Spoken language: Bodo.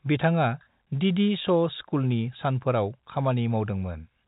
बिथाङा डीडी शो स्कुलनि सानफोराव खामानि मावदों मोन।